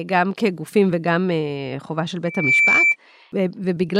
גם כגופים וגם uh, חובה של בית המשפט. ובגלל